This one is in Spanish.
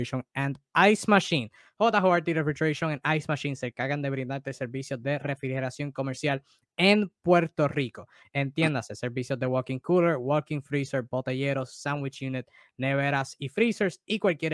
and Ice Machine. JJRT e Refrigeration and Ice Machine se encargan de brindarte servicios de refrigeración comercial en Puerto Rico. Entiéndase, servicios de walking cooler, walking freezer, botelleros, sandwich unit, neveras y freezers y cualquier